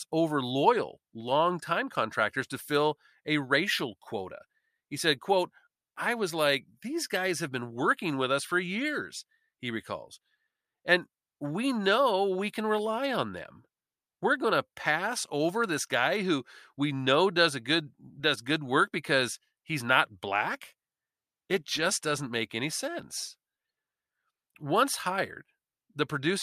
over loyal, long-time contractors to fill a racial quota. He said, quote, I was like, these guys have been working with us for years, he recalls. And we know we can rely on them. We're going to pass over this guy who we know does a good does good work because he's not black? It just doesn't make any sense. Once hired, the producer